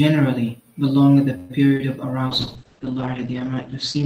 Generally, the longer the period of arousal, the larger the amount of